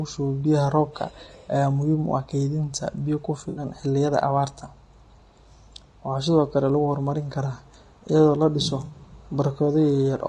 shubo biyaha roobka ayaa muhiim u ah kaydinta biyo ku filan xilliyada abaarta. Waxaa sidoo kale lagu horumarin karaa iyadoo la dhiso barkado yaryar